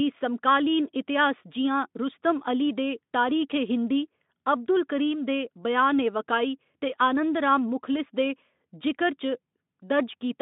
समकालीन इतिहास जि'यां रुस्तम अली दे तारिख ए हिंदी, अब्दुल करीम दे ब्यान ए वकाई ते आनंद राम मुखलिस दे जिकर च दर्ज कीता